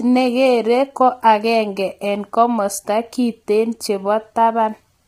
ne geree ko agenge en kamasta kiteen chebo tabaan